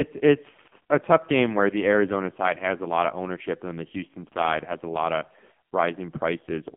it's it's a tough game where the Arizona side has a lot of ownership and then the Houston side has a lot of rising prices